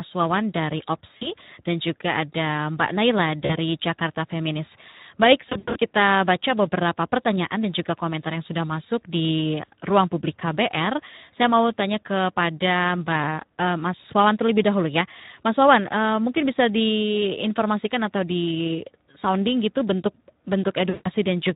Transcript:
Wawan dari OPSI dan juga ada Mbak Naila dari Jakarta Feminis. Baik, sebelum kita baca beberapa pertanyaan dan juga komentar yang sudah masuk di ruang publik KBR, saya mau tanya kepada Mbak uh, Mas Wawan terlebih dahulu ya. Mas Wawan, uh, mungkin bisa diinformasikan atau di sounding gitu bentuk bentuk edukasi dan